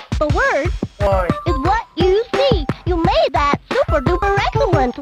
the word Why? is what you see. You made that super duper excellently.